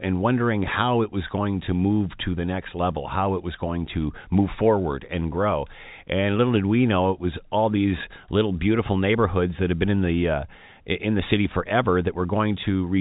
and wondering how it was going to move to the next level, how it was going to move forward and grow. And little did we know it was all these little beautiful neighborhoods that had been in the, uh, in the city forever that were going to